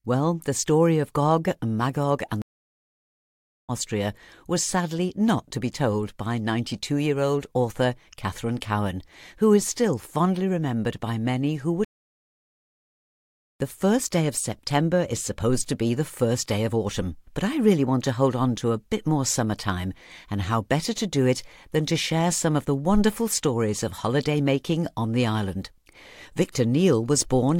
Well, the story of Gog and Magog and Austria was sadly not to be told by 92 year old author Katherine Cowin, who is still fondly remembered by many who were The first day of September is supposed to be the first day of autumn, but I really want to hold on to a bit more summertime, and how better to do it than to share some of the wonderful stories of holiday making on the island. Victor Kneale was born